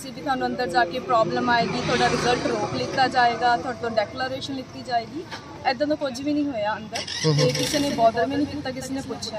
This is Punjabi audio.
ਸੀ ਵੀ ਤੁਹਾਨੂੰ ਅੰਦਰ ਜਾ ਕੇ ਪ੍ਰੋਬਲਮ ਆਏਗੀ ਤੁਹਾਡਾ ਰਿਜ਼ਲਟ ਰੋਕ ਲਿੱਤਾ ਜਾਏਗਾ ਤੁਹਾਡੇ ਤੋਂ ਡੈਕਲੇਰੇਸ਼ਨ ਲਿੱਤੀ ਜਾਏਗੀ ਐਦਾਂ ਦਾ ਕੁਝ ਵੀ ਨਹੀਂ ਹੋਇਆ ਅੰਦਰ ਤੇ ਕਿਸੇ ਨੇ ਬਾਦਰ ਵੀ ਨਹੀਂ ਕੀਤਾ ਕਿਸੇ ਨੇ ਪੁੱਛਿਆ